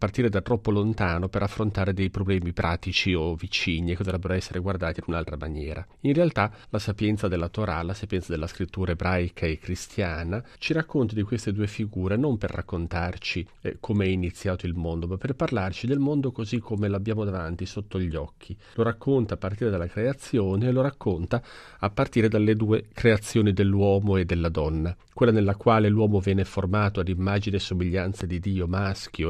partire da troppo lontano per affrontare dei problemi pratici o vicini che dovrebbero essere guardati in un'altra maniera. In realtà la sapienza della Torah, la sapienza della scrittura ebraica e cristiana, ci racconta di queste due figure non per raccontarci eh, come è iniziato il mondo, ma per parlarci del mondo così come l'abbiamo davanti, sotto gli occhi. Lo racconta a partire dalla creazione e lo racconta a partire dalle due creazioni dell'uomo e della donna, quella nella quale l'uomo viene formato ad immagine e somiglianza di Dio maschio